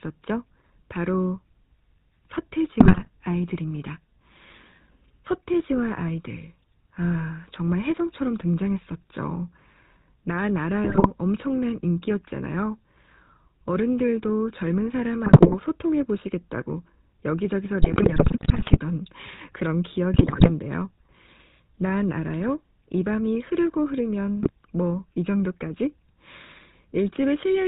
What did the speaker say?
있었죠. 바로 서태지와 아이들입니다. 서태지와 아이들. 아, 정말 혜성처럼 등장했었죠. 난 알아요. 엄청난 인기였잖아요. 어른들도 젊은 사람하고 소통해 보시겠다고 여기저기서 랩을 연습하시던 그런 기억이 나는데요. 난 알아요. 이 밤이 흐르고 흐르면 뭐 이 정도까지? 일집에 실려